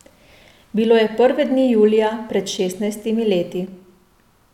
Bilo je prve dni julija pred šestnajstimi leti.